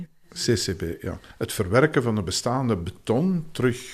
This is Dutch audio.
CCB, ja. Het verwerken van de bestaande beton, terug